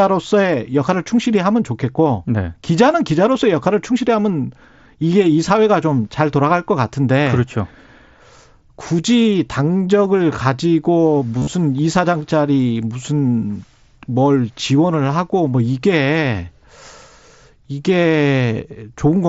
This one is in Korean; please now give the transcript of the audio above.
자로서의 역할을 충실히 하면 좋겠고 네. 기자는 기자로서의 역할을 충실히 하면 이게 이 사회가 좀 잘 돌아갈 것 같은데 그렇죠. 굳이 당적을 가지고 무슨 이사장자리 무슨 뭘 지원을 하고 뭐 이게 이게 좋은